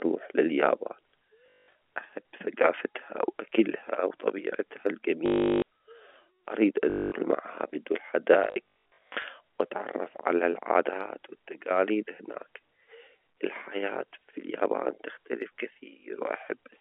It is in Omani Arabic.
بروح لليابان، أحب ثقافتها وأكلها وطبيعتها الجميلة، أريد أزور المعابد والحدائق وأتعرف على العادات والتجاليد هناك، الحياة في اليابان تختلف كثير وأحب